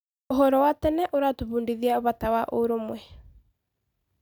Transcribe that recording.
Ũhoro wa tene ũratũbundithia bata wa ũrũmwe.